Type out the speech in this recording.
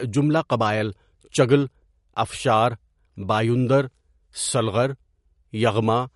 جمله قبایل چگل، افشار، بایُندر، سلغر، یغما،